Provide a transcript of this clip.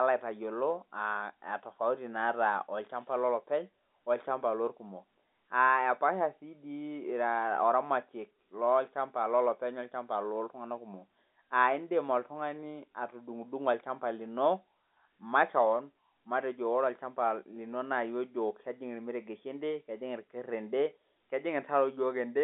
aloo aitayolo tofauti naata olchamba lolopeny olchamba loolkumok, epaasha sii dii ira oramatiek lolchamba lolopeny olchamba lolkumok indiim oltung'ani atundungdungo olchamba lino maakewon matejo ore olchamba linoo naa iyie ojo kejing' ilmeregeshi ende, kejing' elker endee , kejing' iltawoyo endee